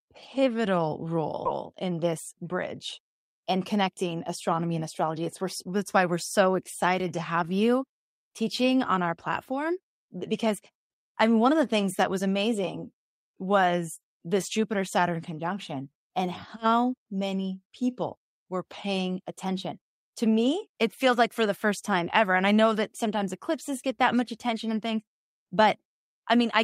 pivotal role, role in this bridge and connecting astronomy and astrology. It's we're, that's why we're so excited to have you teaching on our platform because I mean, one of the things that was amazing was this Jupiter Saturn conjunction and how many people were paying attention. To me, it feels like for the first time ever. And I know that sometimes eclipses get that much attention and things, but I mean, I